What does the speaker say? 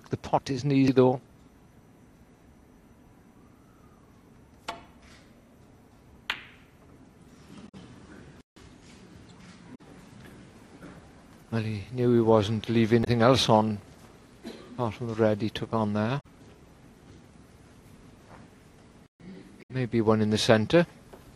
The pot isn't easy though. Well, he knew he wasn't leaving anything else on. Part of the red he took on there. Maybe one in the centre.